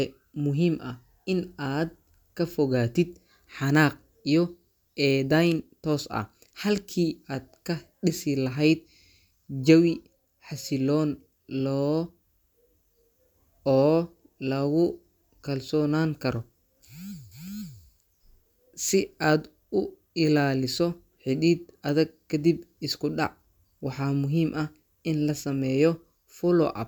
muhiim ah in aad ka fogaatid xanaaq iyo ee dayn toos ah, halkii aad ka dhisi lahayd jawi xasilloon loo oo lagu kalsoonaan karo. Si aad u ilaaliso xidhiidh adag kadib isku dhac, waxaa muhiim ah in la sameeyo follow-up